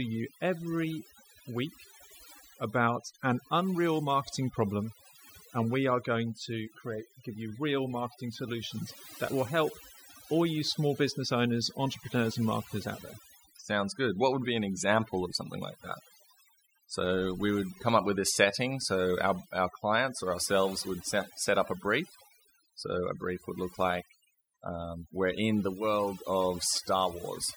you every week about an unreal marketing problem and we are going to create give you real marketing solutions that will help all you small business owners, entrepreneurs and marketers out there. Sounds good. What would be an example of something like that? So we would come up with this setting. So our, our clients or ourselves would set, set up a brief. So a brief would look like um, we're in the world of Star Wars